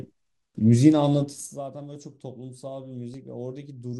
Müziğin anlatısı zaten böyle çok toplumsal bir müzik ve oradaki